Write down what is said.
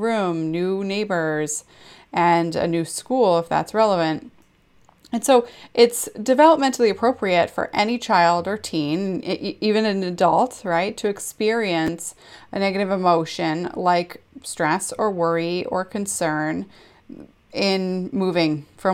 room, new neighbors, and a new school if that's relevant. And so it's developmentally appropriate for any child or teen, even an adult, right, to experience a negative emotion like stress or worry or concern in moving from